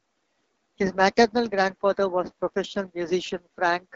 His maternal grandfather was professional musician Frank